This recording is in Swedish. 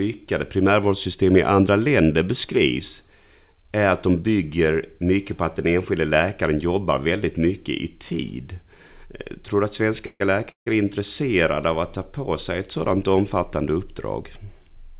lyckade primärvårdssystem i andra länder beskrivs är att de bygger mycket på att den enskilde läkaren jobbar väldigt mycket i tid. Eh, tror du att svenska läkare är intresserade av att ta på sig ett sådant omfattande uppdrag?